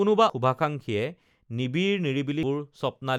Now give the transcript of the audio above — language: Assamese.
কোনোবা শুভাকাঙ্খীয়ে নিবিড় নিৰিবিলি ক্ষণবোৰ স্বপ্নালীৰ